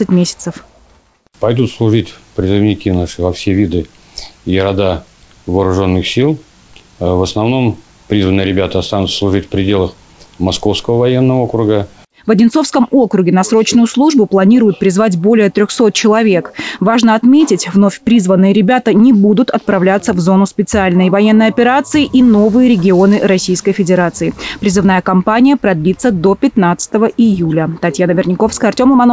месяцев. Пойдут служить призывники наши во все виды и рода вооруженных сил. Э, в основном призванные ребята останутся служить в пределах Московского военного округа. В Одинцовском округе на срочную службу планируют призвать более 300 человек. Важно отметить, вновь призванные ребята не будут отправляться в зону специальной военной операции и новые регионы Российской Федерации. Призывная кампания продлится до 15 июля. Татьяна Верниковская, Артем Ломоносов,